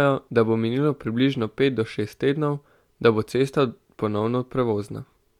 da bo minilo približno pet do šest tednov, da bo cesta ponovno prevozna.